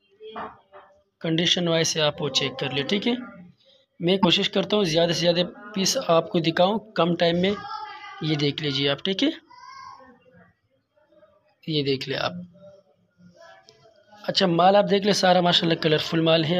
condition wise से आप वो चेक कर लें ठीक है मैं कोशिश करता हूँ ज़्यादा से ज़्यादा पीस आपको दिखाऊँ कम टाइम में ये देख लीजिए आप ठीक है ये देख लें आप अच्छा माल आप देख लें सारा माशाल्लाह कलरफुल माल है